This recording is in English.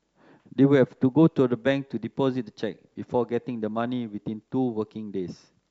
they would have to go to a bank to deposit the cheque before getting the money within two working days